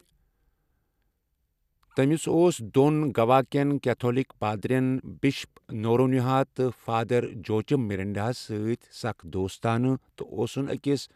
تٔمِس اوس دۄن گوا كٮ۪ن کیتھولک پادٕرین، بشپ نورونہا تہٕ فادرجوچِم مِرنڈاہس سۭتۍ سخ دوستانہٕ، تہٕ اوسن أکِس